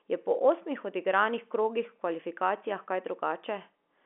Je po osmih odigranih krogih v kvalifikacijah kaj drugače?